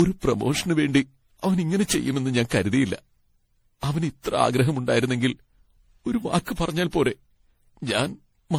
ഒരു പ്രൊമോഷന് വേണ്ടി അവൻ ഇങ്ങനെ ചെയ്യുമെന്ന് ഞാൻ കരുതിയില്ല, അവന് ഇത്ര ആഗ്രഹുമുണ്ടായിരുന്നെങ്കിൽ ഒരു വാക്ക് പറഞ്ഞാൽ പോരെ, ഞാൻ